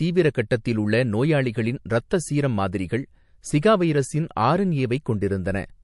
தீவிர கட்டத்தில் உள்ள நோயாளிகளின் இரத்த சீரம் மாதிரிகள் ஸிகா வைரஸின் ஆர்என்ஏவைக் கொண்டிருந்தன.